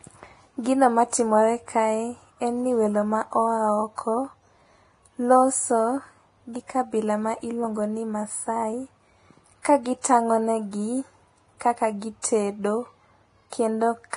Gino matimore kae, en ni welo ma oa oko loso, gi kabila ma iluongoni maasai. Ka gitang'onegi kaka gitedo, kendo